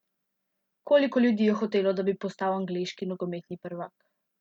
Koliko ljudi je hotelo, da bi postal angleški nogometni prvak?